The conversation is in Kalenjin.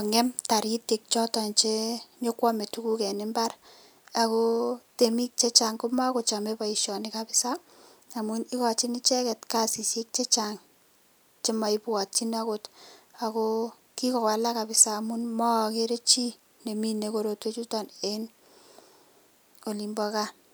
taritik choton Che nyokwame tuguk en imbar ako temik chechang komakochamda baishoni kabisa amun ikachi icheket kasisiek chechang chemaibwatin okot ako kikowalak kabisa amun marakeree chi nemine korotwek ichuton en olimbo Kaa